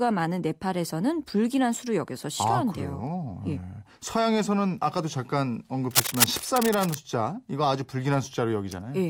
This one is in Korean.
많은 네팔에서는 불길한 수로 여겨서 아, 싫어한대요. 아, 예. 예. 서양에서는 아까도 잠깐 언급했지만 13이라는 숫자 이거 아주 불길한 숫자로 여기잖아요. 예.